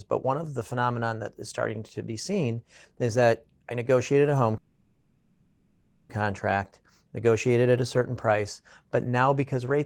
but one of the phenomenon that is starting to be seen is that I negotiated a home contract, negotiated at a certain price, but now because rates